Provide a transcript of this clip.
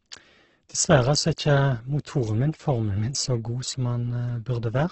Dessverre så er ikke motoren min, formen min, så god som han burde være.